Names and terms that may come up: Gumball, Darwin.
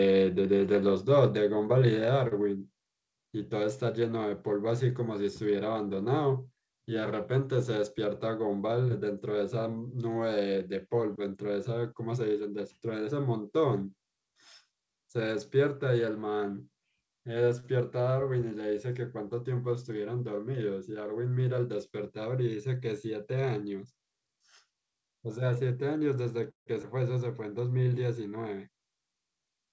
de, de- de los dos, de Gumball y de Darwin. Y todo está lleno de polvo, así como si estuviera abandonado. Y de repente se despierta Gumball dentro de esa nube de, de polvo, dentro de esa, ¿cómo se dice? Dentro de ese montón. Se despierta y el man eh, despierta a Darwin y le dice que cuánto tiempo estuvieron dormidos. Y Darwin mira el despertador y dice que siete años. O sea, siete años desde que se fue, eso se fue en dos mil diecinueve